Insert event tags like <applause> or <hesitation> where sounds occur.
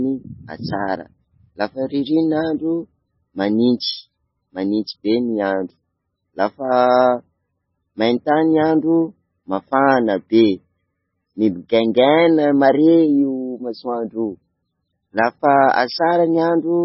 asara, la fa ririnina andro, magnintsy, magnintsy be ny andro, la fa <hesitation> main-tany andro, mafana be, migaingaina mare io masoandro io, la fa asara ny andro